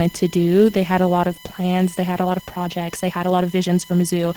to do. They had a lot of plans, they had a lot of projects, they had a lot of visions for Mizzou